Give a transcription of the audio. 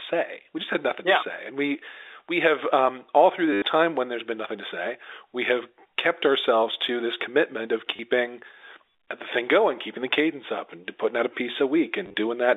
say. We just had nothing yeah. to say, and we we have um, all through this time when there's been nothing to say, we have kept ourselves to this commitment of keeping the thing going, keeping the cadence up, and putting out a piece a week, and doing that